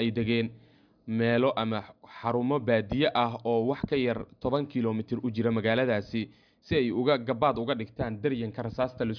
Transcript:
ay degeen meelo ama xarumo baadiye ah oo wax ka yar toban kilomitir u jira magaaladaasi si ay uga gabaad uga dhigtaan daryanka rasaasta